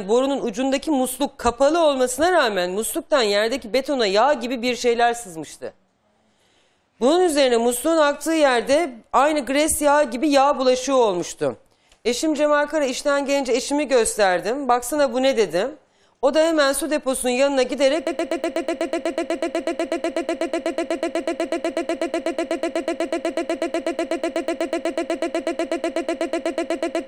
borunun ucundaki musluk kapalı olmasına rağmen musluktan yerdeki betona yağ gibi bir şeyler sızmıştı. Bunun üzerine musluğun aktığı yerde aynı gres yağı gibi yağ bulaşığı olmuştu. Eşim Cemal Kara işten gelince eşimi gösterdim. Baksana bu ne dedim. O da hemen su deposunun yanına giderek